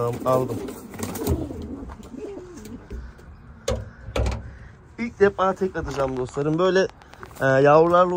aldım. İlk defa tek atacağım dostlarım. Böyle e, yavrularla